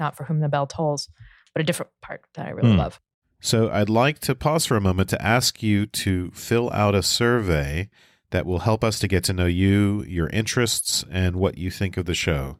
not for whom the bell tolls but a different part that I really mm. love. So I'd like to pause for a moment to ask you to fill out a survey that will help us to get to know you, your interests, and what you think of the show.